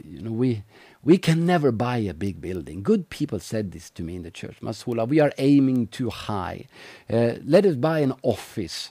you know, we we can never buy a big building. Good people said this to me in the church. Mats-Ola, we are aiming too high. Uh, let us buy an office